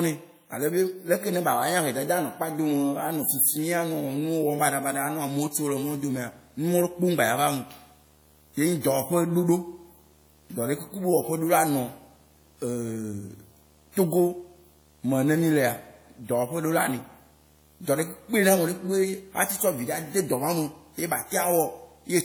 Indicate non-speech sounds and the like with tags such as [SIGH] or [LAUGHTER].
nɛ. Ale be leke ne be ava nyi ahedada anɔ kpa dome, anɔ fi fim, anɔ nuwo wɔm baɖa baɖa. anɔ amewo tso le mɔ domea, numawó ɖekpe mgba ya va eme oo. Ye nyi dɔwɔƒe ɖoɖo. Dɔ ɖe kpekpe be wɔƒe ɖo la nɔ [HESITATION] Togo me yine mí lea. Dɔwɔƒe ɖo la nɛ. Dɔ ɖekpekpe yine ame ɖe kpekpe atsɔ vi ɖe ade dɔ ma me, ye be ate awɔ, ye